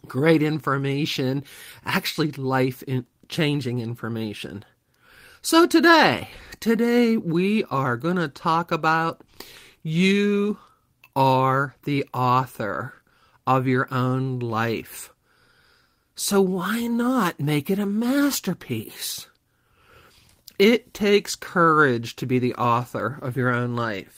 Great information, actually, life in- changing information. So, today, today we are going to talk about you are the author of your own life. So, why not make it a masterpiece? It takes courage to be the author of your own life,